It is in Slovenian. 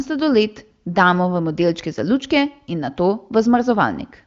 sladoled damo v modelčke za lučke in nato v zamrzovalnik.